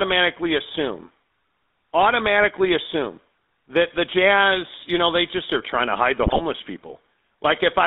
automatically assume, automatically assume that the Jazz, you know, they just are trying to hide the homeless people. Like if I